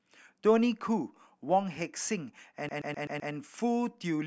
Tony Khoo Wong Heck Sing and Foo Tui